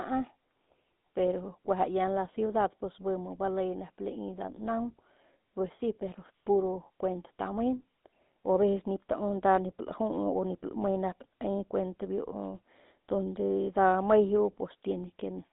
stae pero kueje en la ciudad pus bi ya bale nep lai nda nep naung pues si pero puro kuent tamen o aveces kueje nda nip laju u nip lame nda nep ne kuent biu donde nda meju pus tiene que